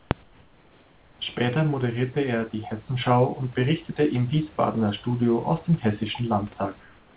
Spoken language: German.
Später moderierte er die Hessenschau und berichtete im Wiesbadener Studio aus dem Hessischen Landtag.